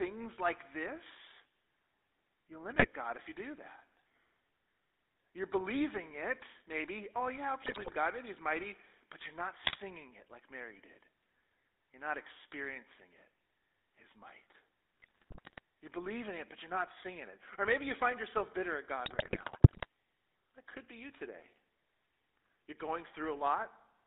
things like this? You limit God if you do that. You're believing it, maybe. Oh, yeah, okay, I believe in God. Maybe he's mighty, but you're not singing it like Mary did. You're not experiencing it, his might. You believe in it, but you're not seeing it. Or maybe you find yourself bitter at God right now. That could be you today. You're going through a lot.